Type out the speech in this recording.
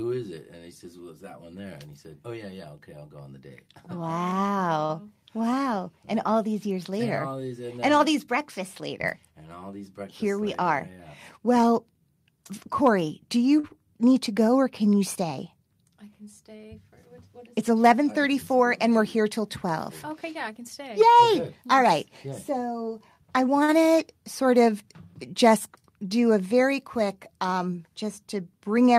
who is it? And he says, Well, it's that one there. And he said, Oh, yeah, yeah, okay, I'll go on the date. Wow. Wow. And all these years later. And all these, and and all these breakfasts later. And all these breakfasts Here we later. are. Yeah. Well, Kori, do you need to go or can you stay? I can stay for what is It's 11:34 and we're here till 12. Okay, yeah, I can stay. Yay! Okay. All right. So, I want to sort of just do a very quick, um, just to bring